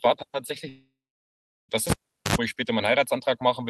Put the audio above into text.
war tatsächlich das ist wo ich später meinen Heiratsantrag machen